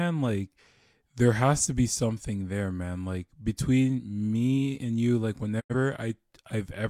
man, like, there has to be something there, man. Like, between me and you, like, whenever I, I've ever